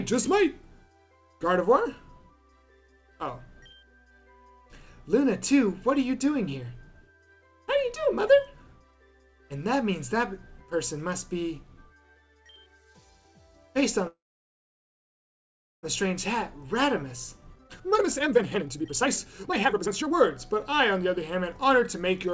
just might. Gardevoir? Oh. Luna, too, what are you doing here? How do you do, Mother? And that means that person must be... Based on the strange hat, Radomus. Radomus M. Van Hennen, to be precise. My hat represents your words, but I, on the other hand, am honored to make your